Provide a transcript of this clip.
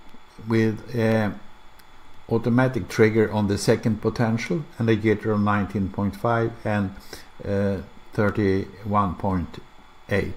with uh, automatic trigger on the second potential and a jitter on 19.5 and uh, 31.8